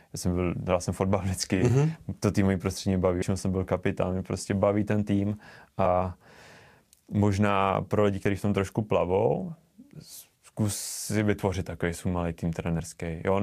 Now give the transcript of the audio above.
já jsem byl, hrál jsem fotbal vždycky, mm-hmm. to tým mě prostě baví, většinou jsem byl kapitán, mě prostě baví ten tým a možná pro lidi, kteří v tom trošku plavou, zkus si vytvořit takový svůj malý tým trenerský. Jo,